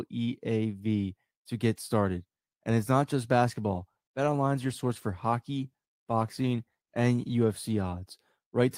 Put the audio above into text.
E A V, to get started. And it's not just basketball is your source for hockey, boxing, and UFC odds. Right